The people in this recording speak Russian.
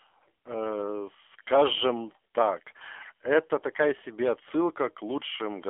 Э, скажем так, это такая себе отсылка к лучшим